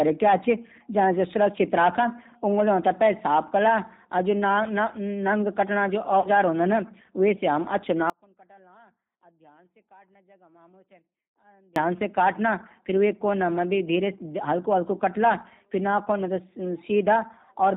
तरीका क्या च कि हम पैले अपडू हथो नाखून थै साफ कैरी धो ध्यां। फिर एक अछू बराबर काटी द्यां। फिर नाखुश कटर मा रगडू कू एक रेता हूदू वान हल्का हल्का रगड द्यां। फिर